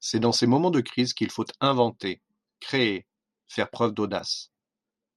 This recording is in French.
C’est dans ces moments de crise qu’il faut inventer, créer, faire preuve d’audace.